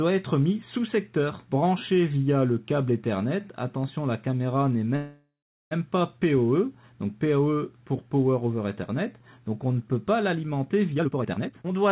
doit être mis sous secteur, branché via le câble Ethernet. Attention, la caméra n'est même pas PoE, donc PAE pour Power over Ethernet. Donc on ne peut pas l'alimenter via le port Ethernet. On doit